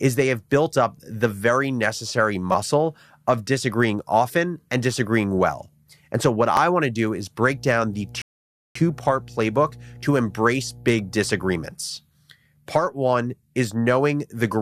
is they have built up the very necessary muscle of disagreeing often and disagreeing well. And so, what I want to do is break down the two part playbook to embrace big disagreements. Part one is knowing the